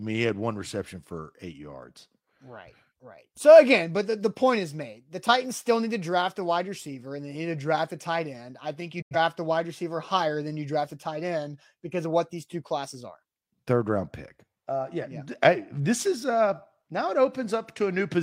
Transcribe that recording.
mean, he had one reception for eight yards. Right. Right. So again, but the, the point is made. The Titans still need to draft a wide receiver and they need to draft a tight end. I think you draft the wide receiver higher than you draft a tight end because of what these two classes are. Third round pick. Uh, yeah. yeah. I, this is uh now it opens up to a new